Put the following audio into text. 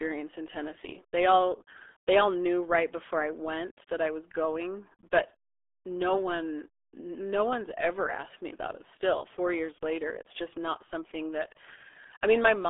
experience in Tennessee. They all, they all knew right before I went that I was going, but no one no one's ever asked me about it still 4 years later. It's just not something that I mean my